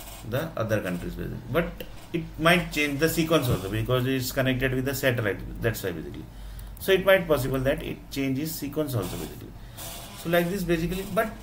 the other countries basically. but it might change the sequence also because it's connected with the satellite that's why basically so it might possible that it changes sequence also basically so like this basically but